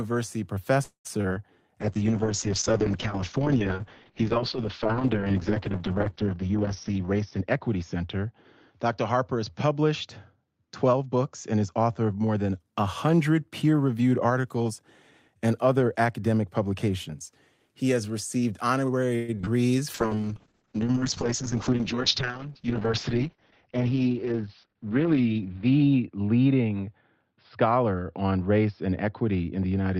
university professor at the University of Southern California. He's also the founder and executive director of the USC Race and Equity Center. Dr. Harper has published 12 books and is author of more than 100 peer reviewed articles and other academic publications. He has received honorary degrees from numerous places, including Georgetown University. And he is really the leading scholar on race and equity in the United